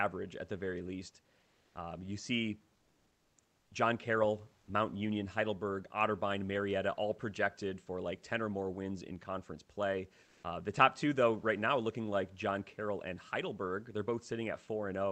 average at the very least. Um, you see John Carroll, Mount Union, Heidelberg, Otterbein, Marietta, all projected for like 10 or more wins in conference play. Uh, the top two, though, right now looking like John Carroll and Heidelberg. They're both sitting at 4 and 0,